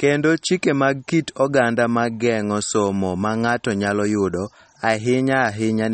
Kendo chike mag kit oganda ma geng�o somo ma ng�ato nyalo yudo, ahinya ahinya